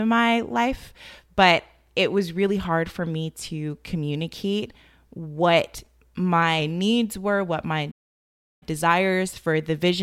my life but it was really hard for me to communicate what my needs were, what my desires for the vision